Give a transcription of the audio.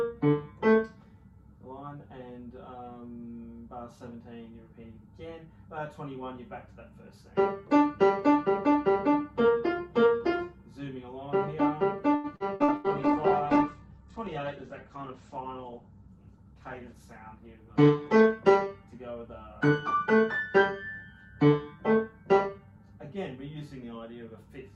line, and um, bar 17 you're repeating again. Bar 21 you're back to that first thing. there's that kind of final cadence sound here to go with the. Uh, again, reusing the idea of a fifth,